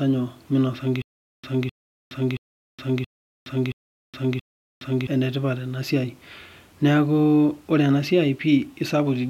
nyoo ngishu enetipat oleng ena siaai neeku ore ena siaai pii isapuk